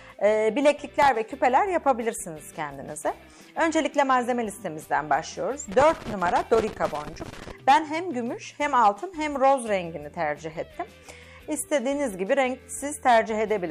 ee, bileklikler ve küpeler yapabilirsiniz kendinize. Öncelikle malzeme listemizden başlıyoruz. 4 numara Dorica boncuk. Ben hem gümüş hem altın hem roz rengini tercih ettim. İstediğiniz gibi renk siz tercih